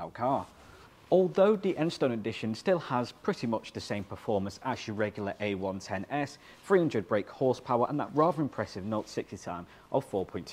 car. Although the Enstone Edition still has pretty much the same performance as your regular A110S, 300 brake horsepower and that rather impressive 0-60 time of 4.2